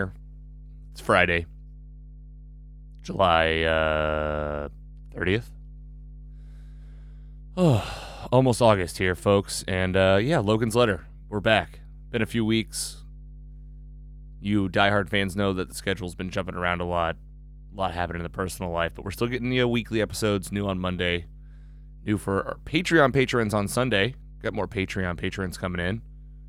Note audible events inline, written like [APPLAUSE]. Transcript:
It's Friday, July uh, 30th. Oh, [SIGHS] almost August here, folks. And uh, yeah, Logan's letter. We're back. Been a few weeks. You diehard fans know that the schedule's been jumping around a lot. A lot happened in the personal life, but we're still getting you know, weekly episodes, new on Monday, new for our Patreon patrons on Sunday. Got more Patreon patrons coming in.